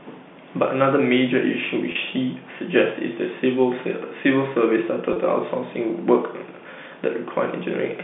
but another major issue she suggests is the civil civil service started outsourcing work and that required engineering